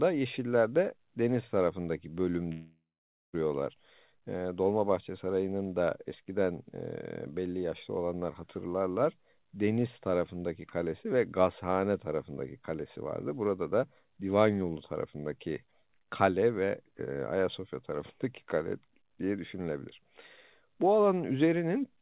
yeşiller de deniz tarafındaki bölümde oturuyorlar e, Dolmabahçe Sarayı'nın da eskiden e, belli yaşlı olanlar hatırlarlar. Deniz tarafındaki kalesi ve Gazhane tarafındaki kalesi vardı. Burada da Divan Yolu tarafındaki kale ve e, Ayasofya tarafındaki kale diye düşünülebilir. Bu alanın üzerinin